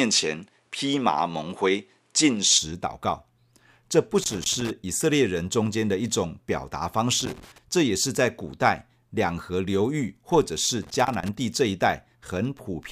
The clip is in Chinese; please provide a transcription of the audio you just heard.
前披麻蒙灰，进食祷告。这不只是以色列人中间的一种表达方式，这也是在古代两河流域或者是迦南地这一带很普